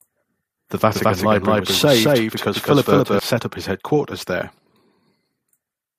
The Vatican Library was saved because Philibert had set up his headquarters there.